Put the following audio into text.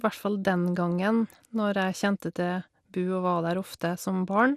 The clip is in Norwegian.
Hvert fall den gangen når jeg kjente til Bud og var der ofte som barn.